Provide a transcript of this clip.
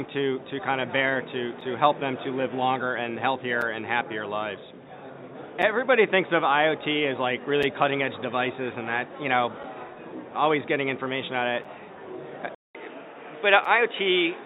to, to kind of bear to, to help them to live longer and healthier and happier lives. Everybody thinks of IoT as like really cutting edge devices and that, you know, always getting information out of it but uh, IoT, if